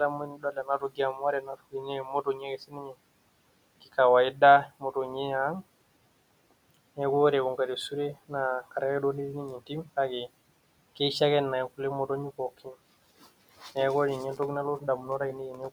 mooj nidol ena toki amu ore ena toki naa emotonyi sininye kei kawaida emotonyi ee ang` nekuu oree enkelesure naa tenkaraki duo ake nametiii niinye entim kake keish ake emotonyi pookin neeku ore nyee entoki nalotu indamunot ainei teneeku